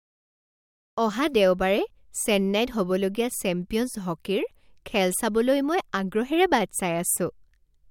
অহা দেওবাৰে চেন্নাইত হ'বলগীয়া চেম্পিয়নছ হকীৰ খেল চাবলৈ মই আগ্ৰহেৰে বাট চাই আছোঁ।